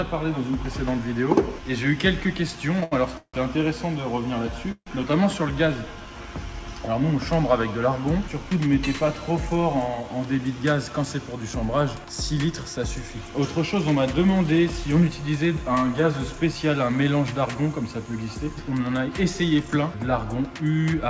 parlé dans une précédente vidéo et j'ai eu quelques questions. Alors, c'était intéressant de revenir là-dessus, notamment sur le gaz. Alors nous on chambre avec de l'argon. Surtout ne mettez pas trop fort en, débit de gaz quand c'est pour du chambrage. 6 litres ça suffit. Autre chose, on m'a demandé si on utilisait un gaz spécial, un mélange d'argon comme ça peut exister. On en a essayé plein. l'argon U,